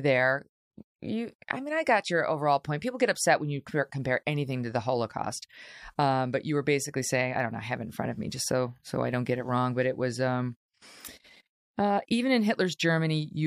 there. You, I mean, I got your overall point. People get upset when you compare anything to the Holocaust, um, but you were basically saying, I don't know, I have it in front of me just so so I don't get it wrong. But it was, um, uh, even in Hitler's Germany, you